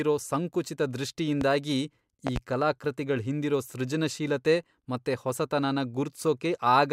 ಸಂಕುಚಿತ ದೃಷ್ಟಿಯಿಂದಾಗಿ ಈ ಕಲಾಕೃತಿಗಳ್ ಹಿಂದಿರೋ ಸೃಜನಶೀಲತೆ ಮತ್ತೆ ಹೊಸತನನ ಗುರುತ್ಸೋಕೆ